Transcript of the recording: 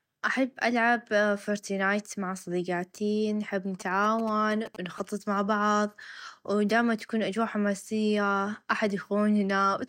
أحب ألعب Feart Night مع صديقاتي نحب نتعاون نخطط مع بعظ و دايما تكون أچواء حماسيه أحد إخوانانا و